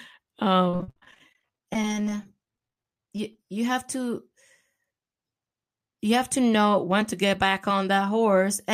um, and you, you have to you have to know when to get back on that horse